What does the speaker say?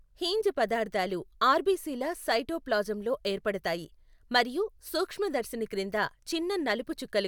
Heinz పదార్థాలు ఆర్బిసిల సైటోప్లాజంలో ఏర్పడతాయి మరియు సూక్ష్మదర్శిని క్రింద చిన్న నలుపు చుక్కలుగా